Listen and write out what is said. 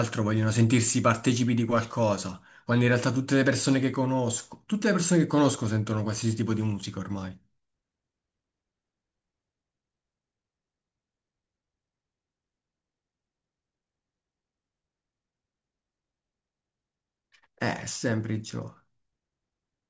altro vogliono sentirsi partecipi di qualcosa, quando in realtà tutte le persone che conosco, tutte le persone che conosco sentono qualsiasi tipo di musica ormai. Eh, sempre i giovani.